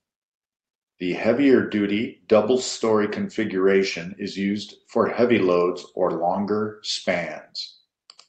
The heavier duty double-storey configuration is used for heavy loads or longer spans.